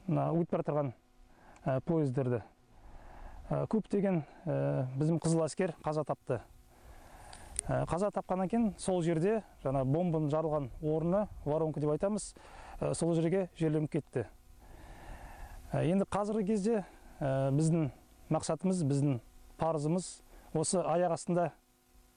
мына өтіп бара э, поездерді ә, көптеген біздің қызыл әскер қаза тапты қаза тапқаннан кейін сол жерде жаңа бомбаның жарылған орны воронка деп айтамыз сол жерге жерленіп кетті енді қазіргі кезде біздің мақсатымыз біздің парызымыз осы аяқ астында